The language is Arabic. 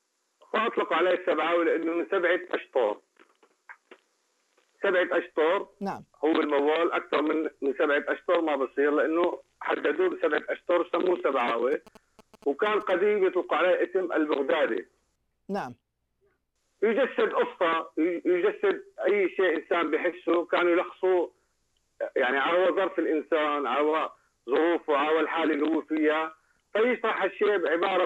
فاطلقوا عليه السبعاوي لانه من سبعه اشطور سبعه اشطور نعم هو الموال اكثر من من سبعه اشطور ما بصير لانه حددوه بسبعه اشطور سموه سبعاوي وكان قديم يطلقوا عليه اسم البغدادي نعم يجسد قصة يجسد أي شيء إنسان بحسه كانوا يلخصوه يعني على ظرف الإنسان على ظروفه او الحاله اللي هو فيها فيشرح طيب، الشيب بعباره